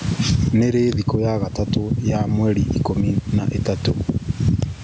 nĩ rĩ, thikũ ya gatatũ ya mweri ikũmi na ĩtatũ?